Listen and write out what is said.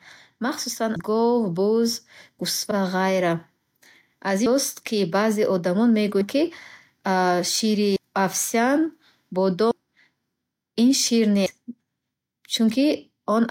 махсусан гов, буз, гӯсфанд ва ғайра. Аз ҷост, ки баъзе одамон мегӯянд, ки шири овсян, бодом ин шир Чунки он